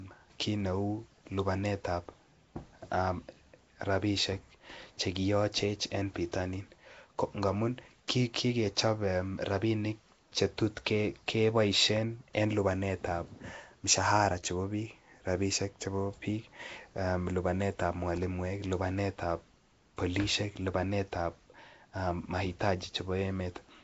kit neu lipanetap rabisiek Che kiyochech en bitonin amun ki kechob rabinik Che tot keboisie en lipanetap mshahara chebo bik kou lipanetap ab mwalimuek lipanetap polisiek lipanetap mahitaji chebo emet